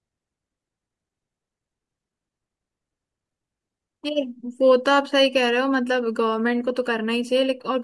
ये वो तो आप सही कह रहे हो मतलब गवर्नमेंट को तो करना ही चाहिए लेकिन और